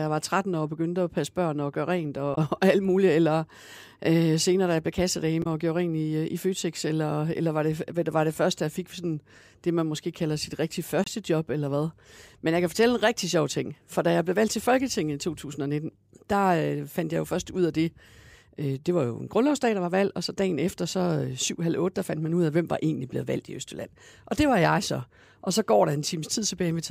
jeg var 13 år og begyndte at passe børn og gøre rent og, og alt muligt, eller øh, senere, da jeg blev kassedame og gjorde rent i, øh, i Føtex, eller, eller var, det, var det første, jeg fik sådan det, man måske kalder sit rigtig første job, eller hvad? Men jeg kan fortælle en rigtig sjov ting, for da jeg blev valgt til Folketinget i 2019, der øh, fandt jeg jo først ud af det, øh, det var jo en grundlovsdag, der var valgt, og så dagen efter, så øh, 8, der fandt man ud af, hvem var egentlig blevet valgt i Østjylland. Og det var jeg så. Og så går der en times tid, så bliver jeg inviteret